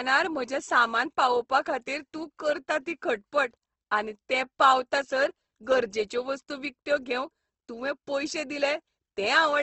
म्हजें सामान पावोवपा खातीर तूं करता ती खटपट आनी तें पावतासर गरजेच्यो वस्तू विकत्यो घेवंक तुवें पयशे दिले तें आवडलें